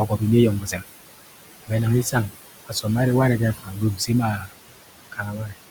ọgọbini eyeng ọzẹng mẹ nang isana. Asọm bẹ arre warẹ ga ẹfa gberuk sẹ emo akana warẹ.